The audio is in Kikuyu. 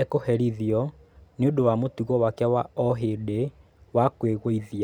ekũherithio nĩundũ wa mũtugo wake wa o hĩndĩ wa kwigũithia.